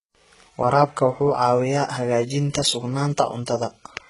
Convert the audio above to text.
Waraabka wuxuu caawiyaa hagaajinta sugnaanta cuntada.